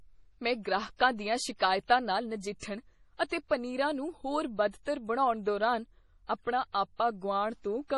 ਮੈਂ ਗ੍ਰਾਹਕਾਂ ਦੀਆਂ ਸ਼ਿਕਾਇਤਾਂ ਨਾਲ ਨਜਿੱਠਣ ਅਤੇ ਪਨੀਰਾਂ ਨੂੰ ਹੋਰ ਬਦਤਰ ਬਣਾਉਣ ਦੌਰਾਨ ਆਪਣਾ ਆਪਾ ਗੁਆਉਣ ਤੋਂ